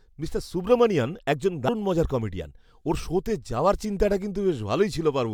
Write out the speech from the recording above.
Mister Subramanian একজন দারুণ মজার কমেডিয়ান। ওঁর শোতে যাওয়ার চিন্তাটা কিন্তু বেশ ভালোই ছিল